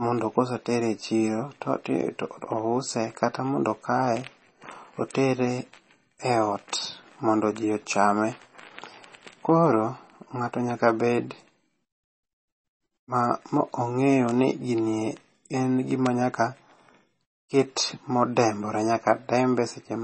Mondo kosetere e chiro to ouse kata mondo okaye otere e ot mondo ji ochame. Koro ng'ato nyaka bed ma ong'eyo ni gini en gima nyaka ket modembore nyaka dembe seche